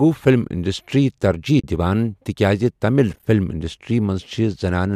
film انڈسٹریہِ ترجیح دِوان تِکیٛازِ تمل فِلم انڈسٹریہِ منٛز چھِ زنانَن